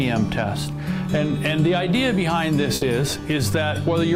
p.m. test. And and the idea behind this is is that whether